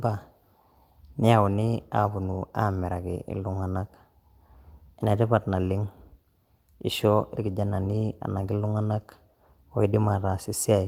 neyauni apuonu aamiraki iltung'anak. Enetipat naleng eishoo, ilkijanani anakiltung'anak oidim ataas esiai